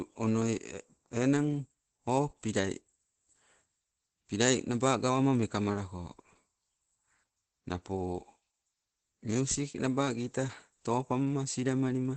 onoi enang o, pilai, pilai naba gawema mekamoleko. Napo miusik naba gita to pamma sila maliam,